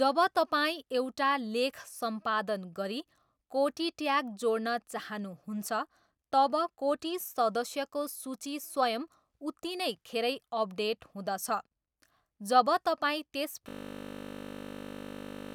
जब तपाईँ एउटा लेख सम्पादन गरी कोटी ट्याग जोड्न चहानुहुन्छ, तब कोटी सदस्यको सूची स्वयं उत्तिनैखेरै अपडेट हुँदछ जब तपाईँ त्यस